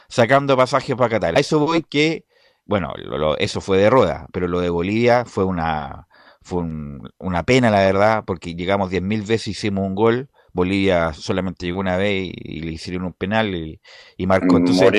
sacando pasajes para Qatar. eso voy que, bueno, eso fue de rueda pero lo de Bolivia fue una, fue una pena, la verdad, porque llegamos 10.000 veces, hicimos un gol Bolivia solamente llegó una vez y, le hicieron un penal y, marcó. Mm, Entonces,